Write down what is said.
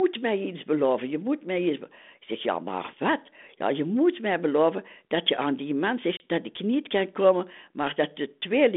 mij iets beloven, je moet mij iets Ik zeg, ja, maar wat? Ja, je moet mij beloven dat je aan die man zegt dat ik niet kan komen, maar dat de